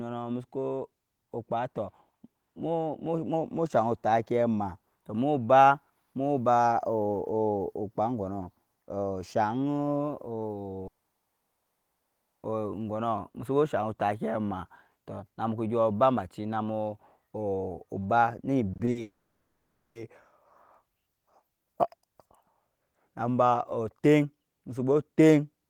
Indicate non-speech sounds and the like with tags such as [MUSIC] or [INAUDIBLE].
endɔnɔ musuku kpa tɔɔ mu shang otaki ma tɔɔ mu bai kpa ogɔnɔɔ oshang [HESITATION] [UNINTELLIGIBLE] musumu shang otaki ma tɔɔ namuku gyɔɔ babanchi namu [HESITATION] oba enyi [HESITATION] namu ba otɛgk musuba teryk